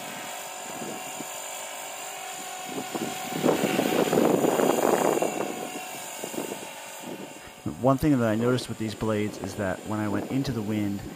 One thing that I noticed with these blades is that when I went into the wind,